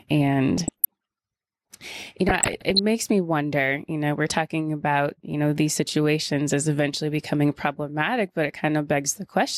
And, you know, it, it makes me wonder, you know, we're talking about, you know, these situations as eventually becoming problematic, but it kind of begs the question